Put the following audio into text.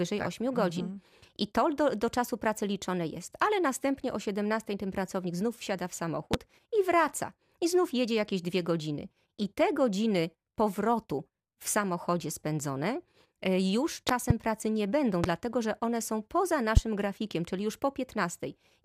powyżej tak. 8 godzin. Mhm. I to do, do, czasu pracy liczone jest. Ale następnie o 17 ten pracownik znów wsiada w samochód i wraca. I znów jedzie jakieś dwie godziny. I te godziny powrotu w samochodzie spędzone e, już czasem pracy nie będą, dlatego że one są poza naszym grafikiem, czyli już po 15.